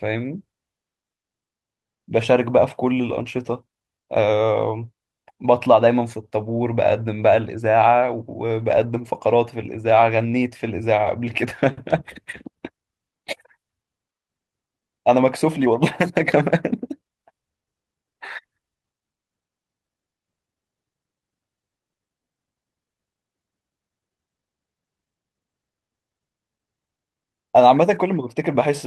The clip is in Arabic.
فاهمني بشارك بقى في كل الأنشطة آه، بطلع دايما في الطابور بقدم بقى الإذاعة وبقدم فقرات في الإذاعة غنيت في الإذاعة قبل كده أنا مكسوف لي والله أنا كمان أنا عامة كل ما بفتكر بحس